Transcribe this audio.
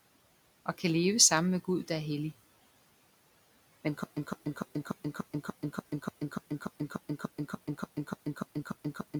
og kan leve sammen med Gud, der er hellig. Men kommer